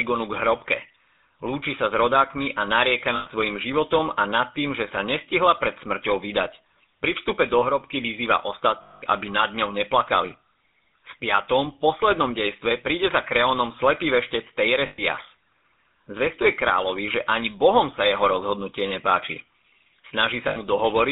k hrobke – Lúči sa s rodákmi a narieka nad svojim životom a nad tým, že sa nestihla pred smrťou vydať. Pri vstupe do hrobky vyzýva ostatných, aby nad ňou neplakali. V piatom, poslednom dejstve príde za Kreónom slepý veštec Teiresias. Zvestuje kráľovi, že ani bohom sa jeho rozhodnutie nepáči. Snaží sa mu dohovoriť,